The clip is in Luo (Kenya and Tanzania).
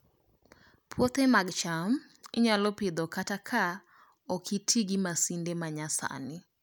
Puothe mag cham inyalo Pidho kata ka ok oti gi masinde ma nyasani